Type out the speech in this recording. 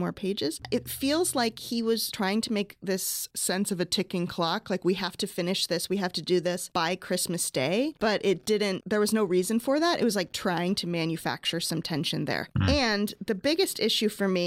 more pages. It feels like he was trying to make this sense of a ticking clock. Like, we have to finish this. We have to do this by Christmas Day. But it didn't, there was no reason for that. It was like trying to manufacture some tension there. Mm. And the biggest issue for